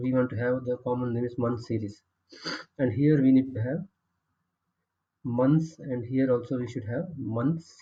we want to have the common name is month series and here we need to have months and here also we should have month